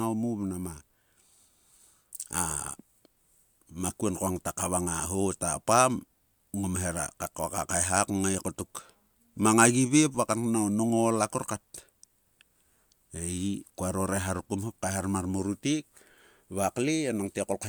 mo mnama a makuon ko ngta kavang a ho ta apam, ngom hera ka koka kaeha kngae kotok, mang agi veep va a kanknao nang ool akarkat. Eii kuaro reha ruk kom hop kaeharmar morutek, vakle enangthe o kolkhek